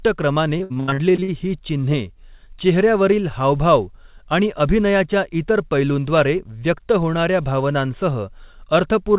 क्रमाने मांडलेली ही चिन्हे, चेहऱ्यावरील हावभाव आणि अभिनयाच्या इतर पैलूंद्वारे व्यक्त होणाऱ्या भावनांसह, अर्थपूर्ण